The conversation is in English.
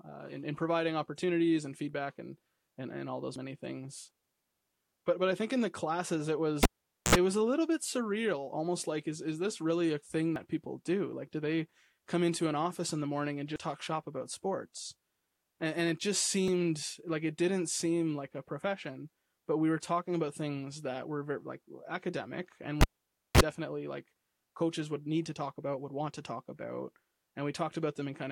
uh, in, in providing opportunities and feedback and, and and all those many things but but I think in the classes it was it was a little bit surreal, almost like is is this really a thing that people do? Like, do they come into an office in the morning and just talk shop about sports? And, and it just seemed like it didn't seem like a profession, but we were talking about things that were very, like academic and definitely like coaches would need to talk about, would want to talk about, and we talked about them in kind